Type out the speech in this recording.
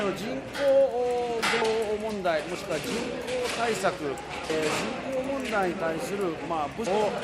あの人口減少問題、もしくは人口対策、えー問題に対する、まあ、部